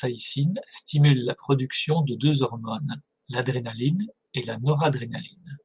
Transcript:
capsaïcine stimule la production de deux hormones, l'adrénaline et la noradrénaline.